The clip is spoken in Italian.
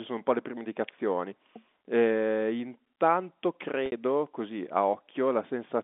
ci sono un po' le prime indicazioni. Eh, in intanto credo, così a occhio, la sensazione